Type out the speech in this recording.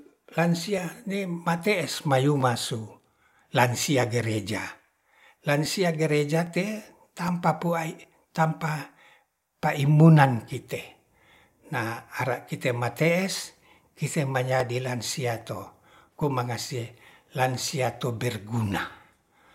lansia mate'es mayu masu lansia gereja, lansia gereja tetampa pu ai tampa paimunan kite ara kite mate'es kite manyadi lansia to to mangase lansia to barguna